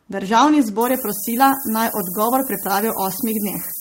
Državni zbor je prosila, naj odgovor pripravi v osmih dneh.